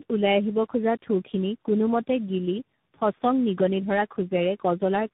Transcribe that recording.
ওলাই আহিব খোজা থুখিনি কোনোমতে গিলি ফচং নিগনি ধৰা খোজেৰে কজলাৰ